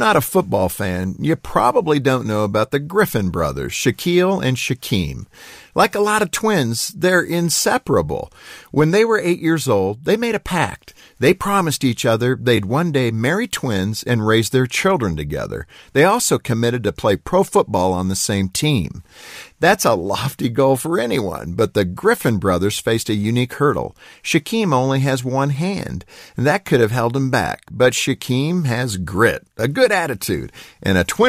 not a football fan, you probably don't know about the Griffin brothers, Shaquille and Shaquem. Like a lot of twins, they're inseparable. When they were eight years old, they made a pact. They promised each other they'd one day marry twins and raise their children together. They also committed to play pro football on the same team. That's a lofty goal for anyone, but the Griffin brothers faced a unique hurdle. Shaquem only has one hand, and that could have held him back, but Shaquem has grit, a good attitude, and a twin